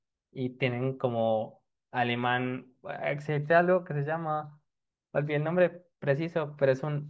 y tienen como alemán, eh, existe algo que se llama, olvidé el nombre preciso, pero es un